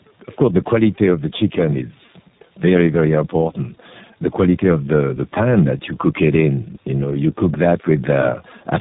of course. The quality of the chicken is very, very important. The quality of the, the pan that you cook it in. You know, you cook that with a, uh, a